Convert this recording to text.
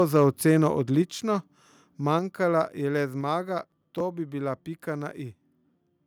za oceno odlično, manjkala je le zmaga, to bi bila pika na i.